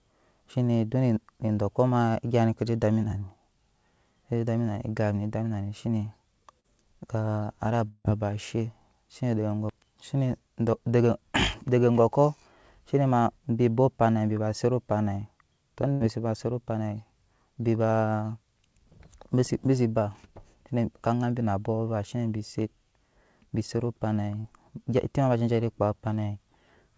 shine duk ne edɔɔkɔ maa ejapɔ nekezɛ dami na ni egap ni ze dami nani shine kaa hari aba she zhine dege gɔkɔɔ shine ma bi ba opana bi be set opanai tun dege ebi se ba eset opanai bi ba bisi ba ka gaabi na abɔk avaa bi set biset opana eti ma sen zhat ekpa opanai